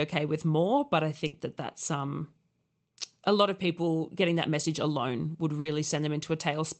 okay with more. But I think that that's um, a lot of people getting that message alone would really send them into a tailspin.